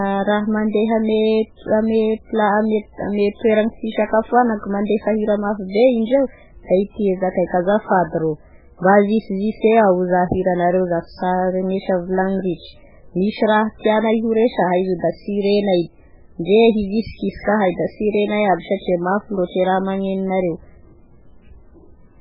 Raha mandeha ame ame pla-ame toera fisakafoanako mandefa hira mafibe indreo da ity e zakaiko: azafady rô mba azisiziseo ah hoza e hiragnareo za fa sy aharegnesa vilagny ritry misy raha tiagnay horesaha izy io da sy renay ndre hibisibisiky ahay da sy renay aby satria mafy loatry e raha magnenonareo.